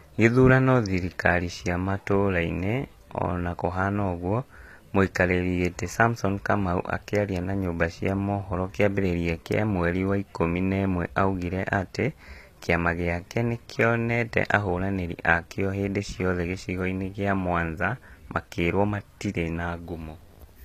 Gĩthurano thirikari cĩa matũra-inĩ ona kuhana ũguo, mũikarĩri gĩtĩ Samson Kamau akĩaria na nyũmba cia mohoro kĩambĩrĩria kĩa mweri wa ikũmi na ĩmwe augire atĩ kiama gĩake nĩkĩonete ahũranĩri akio hĩndi ciothe gĩcigo-inĩ gĩa Mwanza makĩrwo matirĩ na ngumo